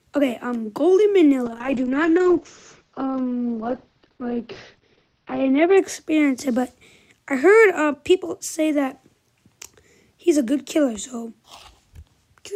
Okay, um, Golden Manila. I do not know um what like I never experienced it, but I heard uh people say that he's a good killer. So, killer